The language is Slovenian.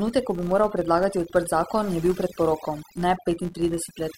Trenutek, ko bi moral predlagati odprt zakon, je bil pred poroko, ne petintrideset let